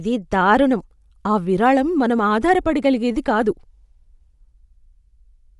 ఇది దారుణం! ఆ విరాళం మనం ఆధారపడగలిగేది కాదు.